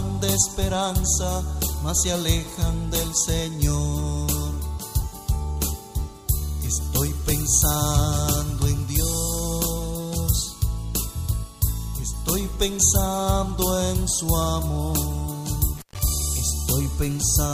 de esperanza, mas se alejan del Señor. Estoy pensando en Dios, estoy pensando en su amor, estoy